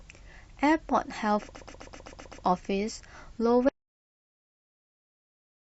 Airport Health Office Loewen